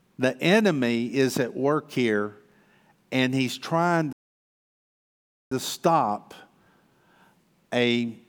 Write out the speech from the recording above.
The enemy is at work here and he's trying to stop a